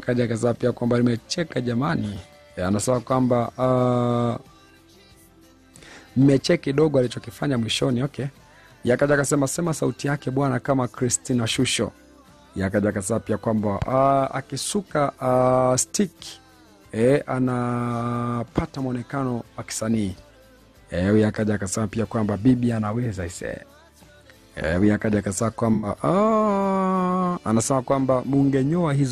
akaja akasema pia kwamba nimecheka jamani. Eh, anasema kwamba uh, kidogo alichokifanya mwishoni. Okay, yakaja akasema sema sauti yake bwana kama Christina Shusho. Yakaja akasema pia kwamba uh, akisuka uh, ah, stiki e, anapata mwonekano wa kisanii e, huyu akaja akasema pia kwamba bibi anaweza ise e, huyu e, akaja akasema kwamba ah, anasema kwamba mungenyoa hizo